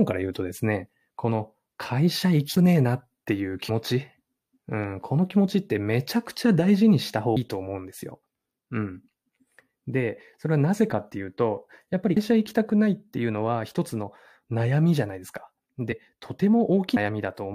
から言うとですね、この会社行きくねえなっていう気持ち、うん、この気持ちってめちゃくちゃ大事にした方いいと思うんですよ。うん。で、それはなぜかっていうと、やっぱり社行きたくないっていうのは一つの悩みじゃないですか。で、とても大き悩みだと思